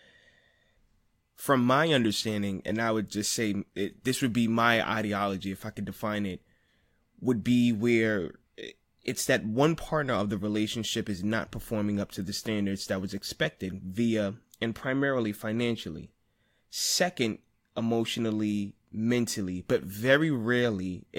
from my understanding, and I would just say it, this would be my ideology if I could define it, would be where it's that one partner of the relationship is not performing up to the standards that was expected via and primarily financially. Second, emotionally, mentally, but very rarely,